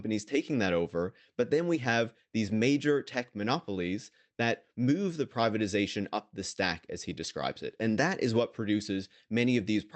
companies taking that over. But then we have these major tech monopolies that move the privatization up the stack, as he describes it. And that is what produces many of these